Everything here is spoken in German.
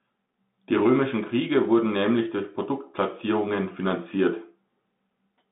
Die römischen Kriege wurden nämlich durch Produktplatzierungen finanziert.